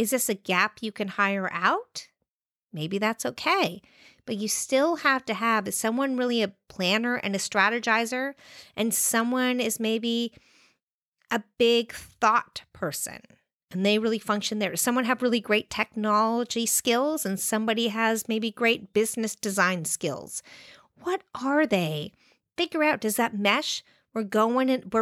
Is this a gap you can hire out? Maybe that's okay. But you still have to have is someone really a planner and a strategizer, and someone is maybe a big thought person and they really function there. Someone have really great technology skills and somebody has maybe great business design skills. What are they? Figure out does that mesh? We're going and we're